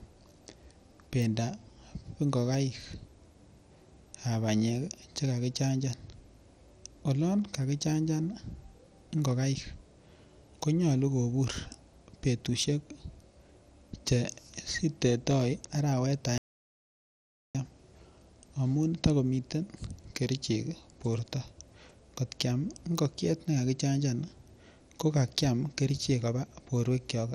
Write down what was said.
bendap ngogaik ab banyek che kakichachan olon kakichachan ii ngogaik konyoluu kobur betushek che sirtetoi arawet angenge Kyam amun tokomiten kerichek borto. Ngot kyam ngogiet ne kakichachan ko kakiam kerichek koba borwekyok